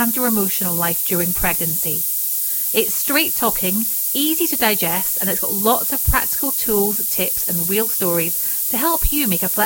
and your emotional life during pregnancy. It's straight talking, easy to digest, and it's got lots of practical tools, tips, and real stories to help you make a